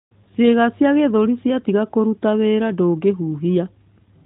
Ciĩga cia gĩthũri ciatiga kũruta wĩra ndũngĩhuhia.